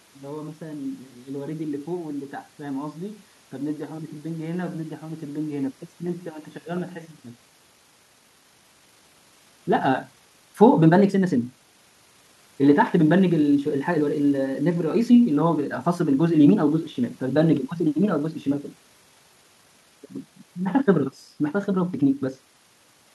اللي هو مثلا الوريد اللي فوق واللي تحت فاهم قصدي؟ فبندي حقنة البنج هنا وبندي حقنة البنج هنا بحيث ان انت وانت شغال ما تحسش بحاجة لا فوق بنبنج سنه سنه اللي تحت بنبنج الش- الحاجه الور- ال- النيرف الرئيسي اللي هو ب- خاص بالجزء اليمين او الجزء الشمال فبنبنج الجزء اليمين او الجزء الشمال كله محتاج خبره بس محتاج خبره وتكنيك بس